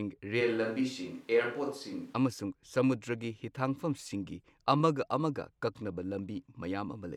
Rail ꯂꯝꯕꯤꯁꯤꯡ, ꯑꯦꯌꯔꯄꯣꯔꯠꯁꯤꯡ ꯑꯃꯁꯨꯡ ꯁꯃꯨꯗ꯭ꯔꯒꯤ ꯍꯤꯊꯥꯡꯐꯝꯁꯤꯡꯒꯤ ꯑꯃꯒ ꯑꯃꯒ ꯀꯛꯅꯕ ꯂꯝꯕꯤ ꯃꯌꯥꯝ ꯑꯃꯥ ꯂꯩ꯫